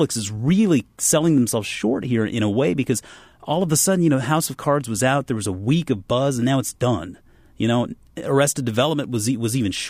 is really selling themselves short here in a way because all of a sudden you know House of Cards was out. There was a week of buzz, and now it's done. You know, Arrested Development was was even